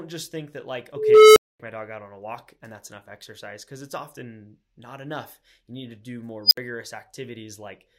just think that like my dog out on a walk and that's enough exercise because it's often not enough you need to do more rigorous activities like